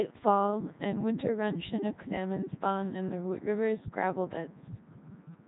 late-fall-, and winter-run chinook salmon spawn in the river's gravel beds.